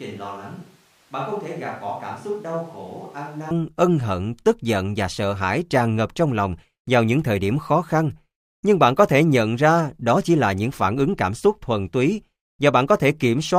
sinh lo lắng. Bạn không thể gạt bỏ cảm xúc đau khổ, ăn năn, ân hận, tức giận và sợ hãi tràn ngập trong lòng vào những thời điểm khó khăn. Nhưng bạn có thể nhận ra đó chỉ là những phản ứng cảm xúc thuần túy và bạn có thể kiểm soát